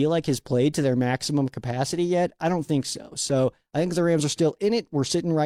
like has played to their maximum capacity yet? I don't think so. So I think the Rams are still in it. We're sitting right